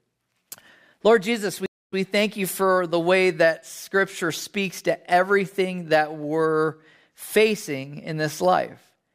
Lord Jesus, we thank you for the way that Scripture speaks to everything that we're facing in this life.